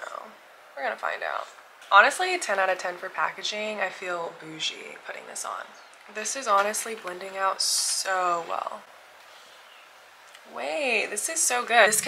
know. We're gonna find out. Honestly, 10 out of 10 for packaging. I feel bougie putting this on. This is honestly blending out so well. Wait, this is so good. This